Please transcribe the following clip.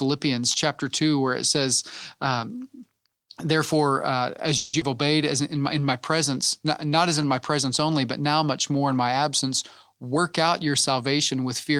Philippians chapter 2 where it says, um, Therefore, uh, as obeyed as in my, in my presence, not, not as in my presence only, but now much more in my absence, work out your salvation with fear